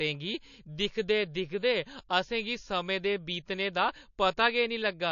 गी दिखदे-दिखदे असें गी समें दे बीतने दा पता गै निं लग्गा।